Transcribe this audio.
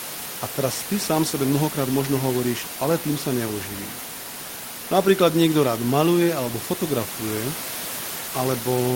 a teraz ty sám sebe mnohokrát možno hovoríš, ale tým sa neuživím. Napríklad niekto rád maluje alebo fotografuje alebo